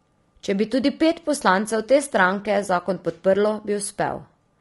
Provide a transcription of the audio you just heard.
Če bi tudi pet poslancev te stranke zakon podprlo, bi uspel.